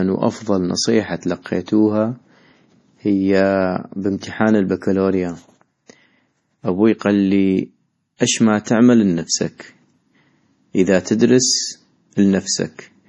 وأفضل نصيحة تلقيتوها هي بامتحان البكلوريا ، أبوي قلي اش ما تعمل لنفسك ، اذا تدرس لنفسك